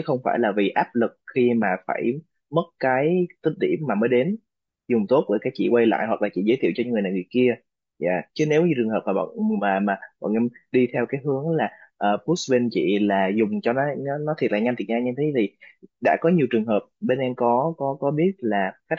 không phải là vì áp lực khi mà phải mất cái tích điểm mà mới đến dùng tốt rồi cái chị quay lại hoặc là chị giới thiệu cho người này người kia dạ chứ nếu như trường hợp mà bọn mà mà bọn em đi theo cái hướng là ờ, push bên chị là dùng cho nó nó, nó thiệt là nhanh thiệt nhanh như thế thì đã có nhiều trường hợp bên em có có có biết là khách